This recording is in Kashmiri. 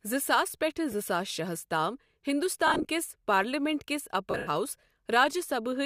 زٕ ساس پٮ۪ٹھ زٕ ساس شےٚ ہَس تام ہندوستان کِس پارلیمنٹ کِس اپر ہاوُس راجیہ سبھا